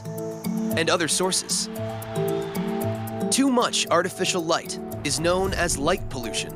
and other sources. Too much artificial light is known as light pollution,